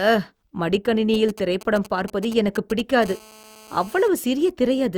அ... மடிக்கணினியில் திரைப்படம் பார்ப்பது எனக்குப் பிடிக்காது. அவ்வளவு சிறிய திரை அது.